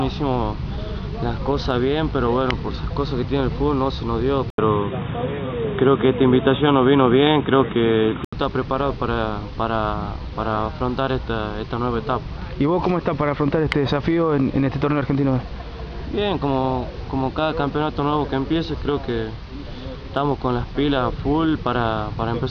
hicimos las cosas bien, pero bueno, por las cosas que tiene el fútbol no se nos dio, pero creo que esta invitación nos vino bien, creo que el club está preparado para, para, afrontar esta, nueva etapa. ¿Y vos cómo estás para afrontar este desafío en, en este torneo argentino? Bien, como, como cada campeonato nuevo que empiece, creo que estamos con las pilas full para, empezar